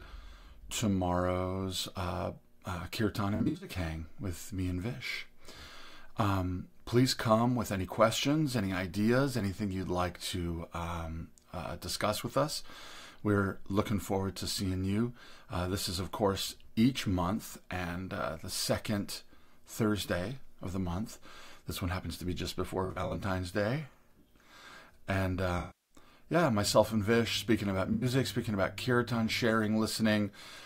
tomorrow's uh, uh, Music Hang with me and Vish. Um, please come with any questions, any ideas, anything you'd like to um, uh, discuss with us. We're looking forward to seeing you. Uh, this is, of course, each month and uh, the second Thursday of the month. This one happens to be just before Valentine's Day. And um, yeah, myself and Vish speaking about music, speaking about kirtan, sharing, listening,